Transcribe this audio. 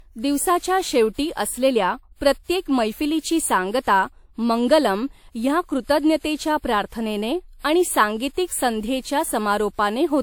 दिवसाच्या शेवटी असलेल्या प्रत्येक मैफलीची सांगता मंगलम् ह्या कृतज्ञतेच्या प्रार्थनेने आणि सांगितिक संध्येच्या समारोपाने